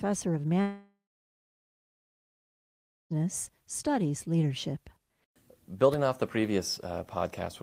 professor of Business, studies leadership. Building off the previous uh, podcast where